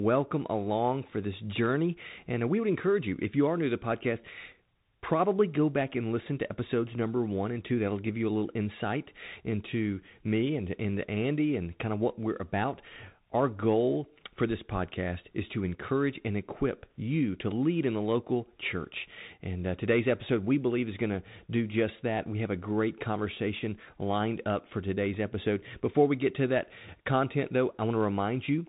welcome along for this journey. And we would encourage you, if you are new to the podcast, probably go back and listen to episodes number one and two. That'll give you a little insight into me and into Andy and kind of what we're about. Our goal for this podcast is to encourage and equip you to lead in the local church. And uh, today's episode, we believe, is going to do just that. We have a great conversation lined up for today's episode. Before we get to that content, though, I want to remind you